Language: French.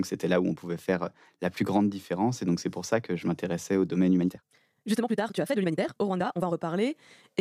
que c'était là où on pouvait faire euh, la plus grande différence. Et donc c'est pour ça que je m'intéressais au domaine humanitaire. Justement, plus tard, tu as fait de l'humanitaire au Rwanda, on va en reparler,